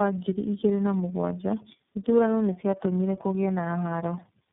wa ngiri igĩrĩ na mũgwanja, ithurano nĩ ciatũmire kũgĩe na haaro.